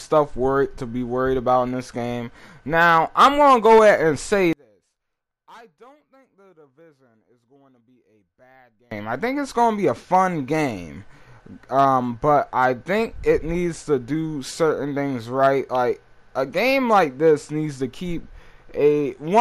stuff worried to be worried about in this game. Now, I'm going to go ahead and say this. I don't think the division is going to be a bad game. I think it's going to be a fun game. Um, but I think it needs to do certain things right. Like a game like this needs to keep a